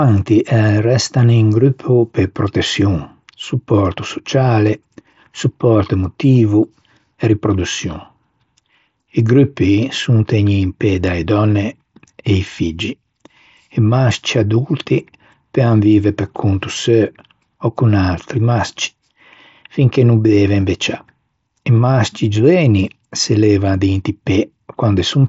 elefanti restan in gruppo pe proteçion, supporto sociale, supporto emotivo e riprodoçion. I gruppi son tegnui in pê da-e dònne e i figgi. I mascci adurti peuan vive pe conto seu ò con atri mascci fin che no deven becciâ. I mascci zoeni se levan d'inti pê quande son